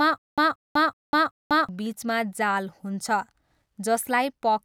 बिचमा जाल हुन्छ, जसलाई